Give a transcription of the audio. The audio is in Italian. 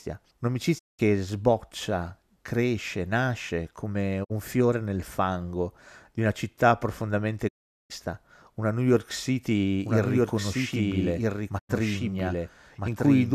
un'amicizia che sboccia, cresce, nasce come un fiore nel fango di una città profondamente egoista, una New York City irriconoscibile, matrigna, in cui i